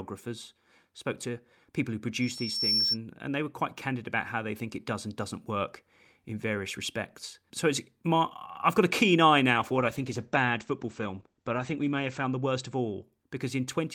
choreographers spoke to people who produce these things, and, and they were quite candid about how they think it does and doesn't work in various respects. So it's my, I've got a keen eye now for what I think is a bad football film, but I think we may have found the worst of all because in